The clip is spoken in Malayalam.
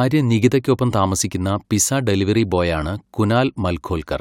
ഭാര്യ നികിതയ്ക്കൊപ്പം താമസിക്കുന്ന പിസ്സ ഡെലിവറി ബോയ് ആണ് കുനാൽ മൽഖോൽക്കർ.